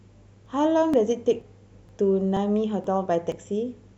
how long does it take to Naumi Hotel by taxi